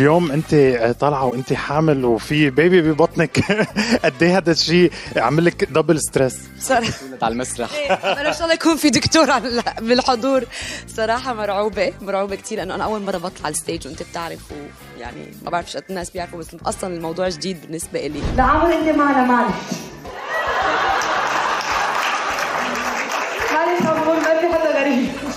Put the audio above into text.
اليوم انت طالعه وانت حامل وفي بيبي ببطنك قد ايه هذا الشيء عامل لك دبل ستريس صراحه على المسرح انا ان شاء الله يكون في دكتور بالحضور صراحه مرعوبه مرعوبه كثير لانه انا اول مره بطلع على الستيج وانت بتعرف ويعني ما بعرف قد إيه الناس بيعرفوا بس اصلا الموضوع جديد بالنسبه لي لعمر انت معنا معلش معلش ما في حدا غريب